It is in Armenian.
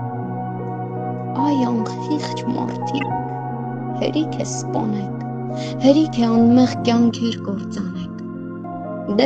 այ անխիղճ մարդիկ հերիք է սպանեք հերիք է անմեղ կյանքեր կործանեք